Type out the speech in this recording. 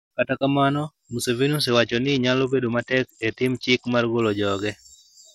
Kata kamano, Museveni osewacho ni nyalo bedo matek e tim chik mar golo joge.